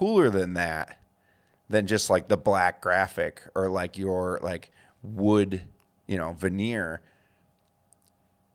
cooler than that, than just like the black graphic or like your like wood, you know, veneer.